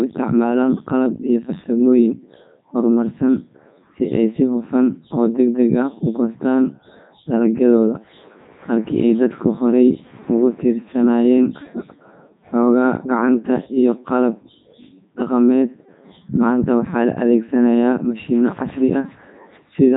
isticmaalaan qalab iyo farsamooyin horumarsan si ay si hufan oo degdeg ah u goostaan dalagyadooda. Halkii ay dadku horey ugu tiirsanaayeen xoogga gacanta iyo qalab dhaqameed, maanta waxaa la adeegsanayaa mashiinno casri ah sida